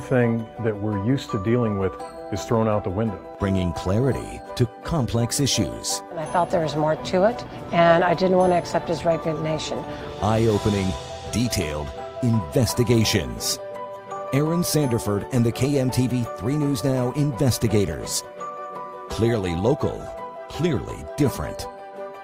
Everything that we're used to dealing with is thrown out the window. Bringing clarity to complex issues. I felt there was more to it, and I didn't want to accept his resignation. Eye opening, detailed investigations. Aaron Sanderford and the KMTV 3 News Now investigators. Clearly local, clearly different.